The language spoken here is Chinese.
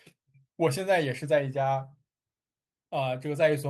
我现在也是在一家啊，这个在一所